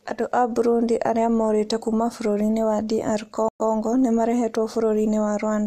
Andũ a Burundi arĩa morĩte kuuma bũrũri-inĩ wa DR Congo nĩ marehetwo bũrũri-inĩ wa Rwanda.